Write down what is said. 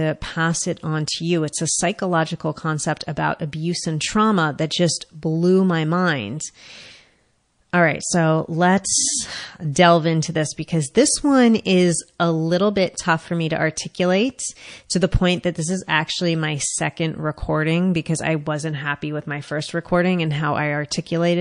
to pass it on to you. It's a psychological concept about abuse and trauma that just blew my mind. All right, so let's delve into this because this one is a little bit tough for me to articulate to the point that this is actually my second recording because I wasn't happy with my first recording and how I articulated